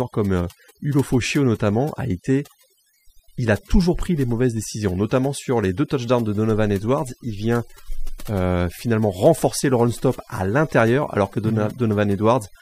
joueur comme euh, Chio, notamment a été... Il a toujours pris les mauvaises décisions, notamment sur les deux touchdowns de Donovan Edwards. Il vient euh, finalement renforcer le run stop à l'intérieur, alors que mhm. Donovan Edwards,